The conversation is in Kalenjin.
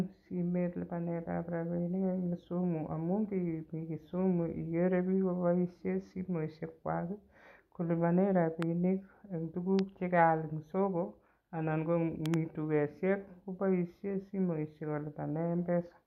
simet lipanet ap rabinik ing Kisumu amun igere biik ko boishe simet kolipane tuguk che kaal ing soket